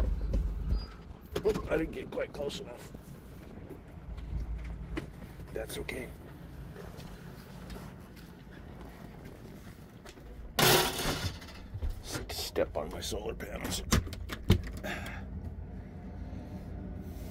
Oop, I didn't get quite close enough. That's okay. Step on my solar panels.